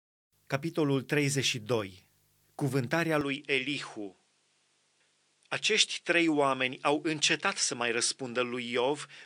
capitolul 32, cuvântarea lui Elihu. Acești trei oameni au încetat să mai răspundă lui Iov